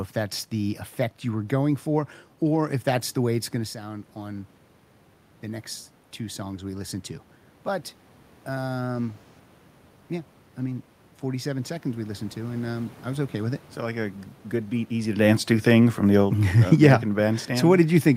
if that's the effect you were going for, or if that's the way it's going to sound on the next two songs we listen to. But um, yeah, I mean, 47 seconds we listened to, and um, I was okay with it. So, like a good beat, easy to dance to thing from the old uh, yeah. bandstand. So, what did you think